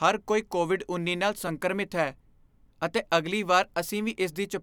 ਹਰ ਕੋਈ ਕੋਵਿਡ ਉੱਨੀ ਨਾਲ ਸੰਕਰਮਿਤ ਹੈ ਅਤੇ ਅਗਲੀ ਵਾਰ ਅਸੀਂ ਵੀ ਇਸ ਦੀ